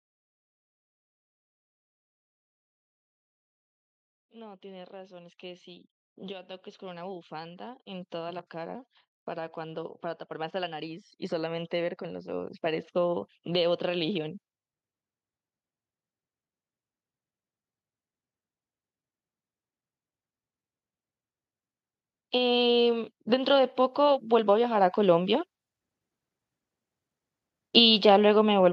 No, tienes razón, es que sí, yo ando que es con una bufanda en toda la cara para cuando, para taparme hasta la nariz y solamente ver con los ojos, parezco de otra religión. Em, dentro de poco vuelvo a viajar a Colombia y ya luego me vuelvo